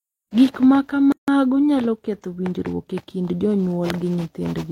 Gik ma kamago nyalo ketho winjruok e kind jonyuol gi nyithindgi